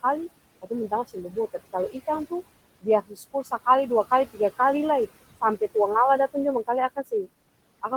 kali katong pung tangan seng bobo, tapi kalu ikang tuh biar su spul sakali, dua kali, tiga kali lai sampe tuangalla datang lai jua mangkali akang seng akang